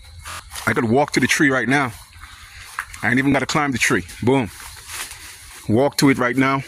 I could walk to the tree right now. I ain't even got to climb the tree. Boom. Walk to it right now.